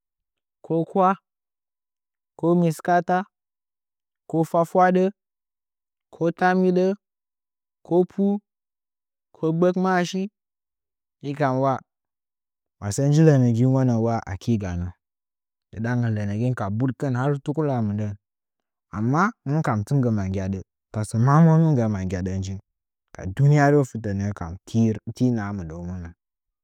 ko kwah no mɨskaata ko fwafwaadə ko tambidə ko pu ko gbəkmaashi hikam ula masə iji lənəging ula aki ganə ndɨɗangən lənəging ka buɗkɨn har tukura mɨndən amma hɨnkani tɨn gi ma nggyaɗə tasə maa mənuga ma nggyadə njim aduniruwə fɨtə nə’ə kam ti rə tii naha mɨndəunəngən